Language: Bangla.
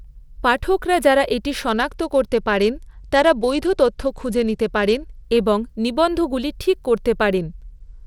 পাঠকরা যারা এটি সনাক্ত করতে পারেন তারা বৈধ তথ্য খুঁজে নিতে পারেন এবং নিবন্ধগুলি ঠিক করতে পারেন৷